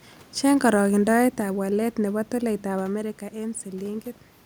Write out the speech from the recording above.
Cheng karagendoetap walet ne po tolaitap amerika eng' silingit